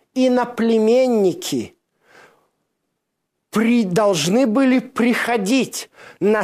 иноплеменники при, должны были приходить на